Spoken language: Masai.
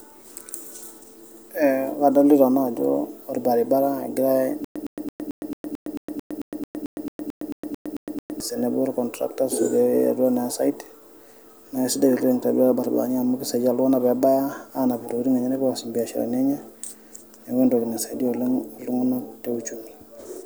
adolita naa ajo olbaribara engirae tenebo o contractor pe etuo na site, na isidai oleng tenitobiri ilbaribari amu keisaidia iltungana pebaya anam intokitin enye nepuo as ibiasharani enye, niaku entoki nasaidia oleng iltungana te uchumi.